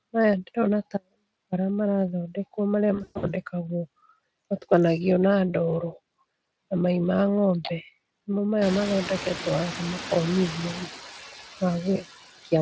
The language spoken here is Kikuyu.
Maya ndĩrona tarĩ makara marathondekwo marĩa mathondekagwo matukanagio na ndoro na mai ma ng'ombe. Nĩmo maya mathondeketwo haha makomithia ma gũakia